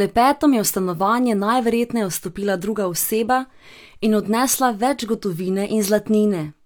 klepetom je v stanovanje najverjetneje vstopila druga oseba in odnesla več gotovine in zlatnine.